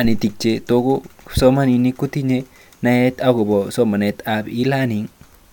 kanetik che toko kipsomanik kotinye naet akopo somanet ab Elearning